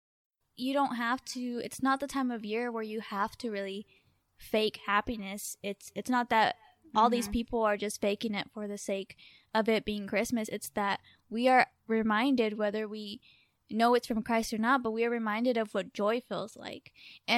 You don't have to, it's not the time of year where you have to really fake happiness. It's it's not that all mm-hmm. these people are just faking it for the sake of it being Christmas. It's that we are reminded whether we know it's from Christ or not, but we are reminded of what joy feels like.